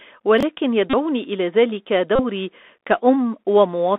ولكن يدعوني إلى ذلك دوري كأم ومواطنة.